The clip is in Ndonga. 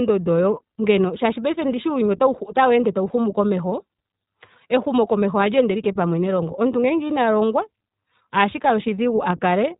ndjo ngeno. ndishi paife uuyuni otawu ende tawu humu komeho. ehumokomeho ohali endele pamwe nelongo. omuntu ngele ina longwa ohashi kala oshidhigu a kale